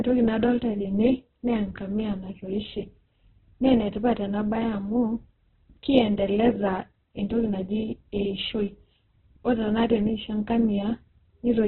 entoki nadolta tene nee eng'amia natoishe, nee ene tipat ena baye amu kiendeleza entoki naji eishoi. Ore tenakata teneisho eng'amia nitoki